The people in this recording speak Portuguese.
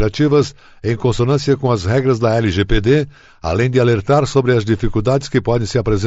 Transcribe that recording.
cooperativas em consonância com as regras da LGPD, além de alertar sobre as dificuldades que podem se apresentar